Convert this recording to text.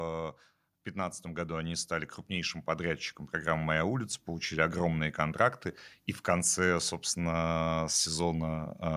2015 году они стали крупнейшим подрядчиком программы «Моя улица», получили огромные контракты, и в конце, собственно, сезона а,